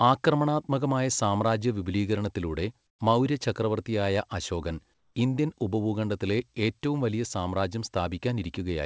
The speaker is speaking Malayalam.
ആക്രമണാത്മകമായ സാമ്രാജ്യവിപുലീകരണത്തിലൂടെ, മൗര്യചക്രവർത്തിയായ അശോകൻ ഇന്ത്യൻ ഉപഭൂഖണ്ഡത്തിലെ ഏറ്റവും വലിയ സാമ്രാജ്യം സ്ഥാപിക്കാനിരിക്കുകയായിരുന്നു.